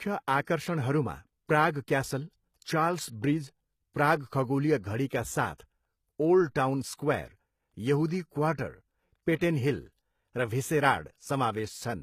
आकर्षणहरूमा Prague castle, Charles bridge, Prague खगोलीय घडीका साथ ओल्ड टाउन स्क्वायर, यहुदी क्वार्टर, पेटेन हिल र भिसेराड समावेश छन्।